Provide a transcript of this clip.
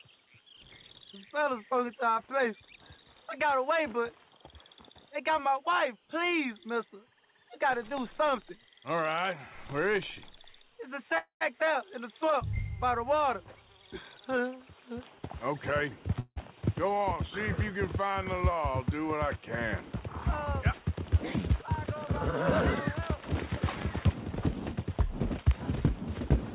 Some fellas broke into our place. I got away, but they got my wife. Please, mister. You gotta do something. All right. Where is she? It's a sacked out in the swamp by the water. okay. Go on, see if you can find the law. I'll do what I can.